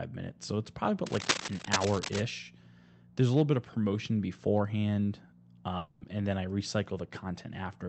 minutes. So it's probably about like an hour ish. There's a little bit of promotion beforehand. Um, and then I recycle the content after.